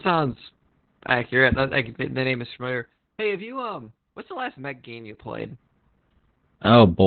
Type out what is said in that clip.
sounds accurate. the name is familiar. Hey, have you um? What's the last mech game you played? Oh